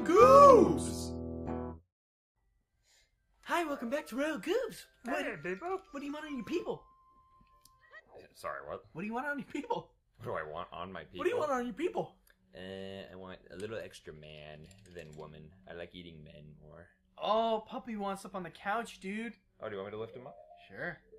Goobs! Hi, welcome back to Royal Goobs! What, hey, What do you want on your people? Sorry, what? What do you want on your people? What do I want on my people? What do you want on your people? Uh, I want a little extra man than woman. I like eating men more. Oh, puppy wants up on the couch, dude. Oh, do you want me to lift him up? Sure.